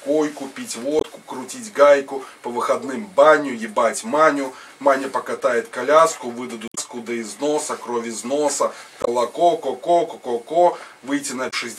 койку, пить водку, крутить гайку, по выходным баню, ебать маню. Маня покатает коляску, выдадут каску до износа, кровь из носа, молоко, коко, коко-ко, выйти на в